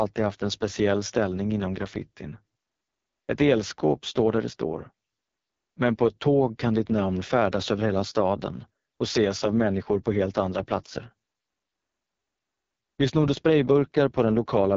alltid haft en speciell ställning inom graffitin. Ett elskåp står där det står. Men på ett tåg kan ditt namn färdas över hela staden och ses av människor på helt andra platser. Vi snodde sprayburkar på den lokala